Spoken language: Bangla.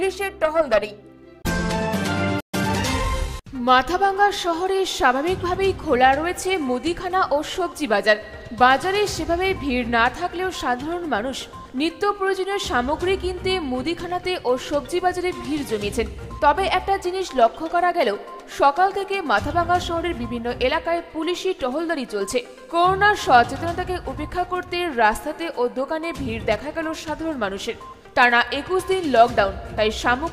পুলিশের টহলদারি মাথাভাঙ্গা শহরে স্বাভাবিকভাবেই খোলা রয়েছে মুদিখানা ও সবজি বাজার বাজারে সেভাবে ভিড় না থাকলেও সাধারণ মানুষ নিত্য প্রয়োজনীয় সামগ্রী কিনতে মুদিখানাতে ও সবজি বাজারে ভিড় জমিয়েছেন তবে একটা জিনিস লক্ষ্য করা গেল সকাল থেকে মাথাভাঙ্গা শহরের বিভিন্ন এলাকায় পুলিশি টহলদারি চলছে করোনা সচেতনতাকে উপেক্ষা করতে রাস্তাতে ও দোকানে ভিড় দেখা গেল সাধারণ মানুষের টানা একুশ দিন লকডাউন তাই সামগ্রী